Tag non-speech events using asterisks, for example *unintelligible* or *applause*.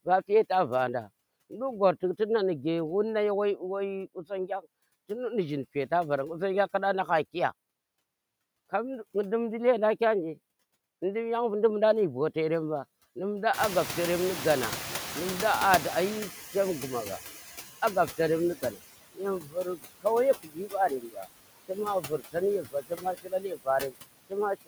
ba peta vanda, nduk gwar tuk tu na nuke wud na ye wai wai qusangiyan tu ni jin peta varan qusangiyan kada na ha kiya?kap *unintelligible* yang Dimdi lendang kye nje dinm yang dimda ni bote yerem ɓa dimndan a gap tarem ni gana dimnda ayi ni chem guma ɓa, agap tarem ni gana yem vur kawa ye kuji mbarem mba chema vur *hesitation* a chema shi ran ya varem, chema